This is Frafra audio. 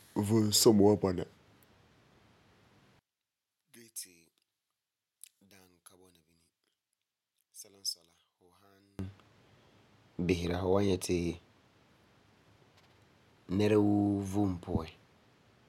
vom sumɔ wa bɔna gee ti daaŋɔ ka bɔna bini. Sɛla n sɔi la, fu han bisera fu wa nyɛ ti nɛra woo vom puan,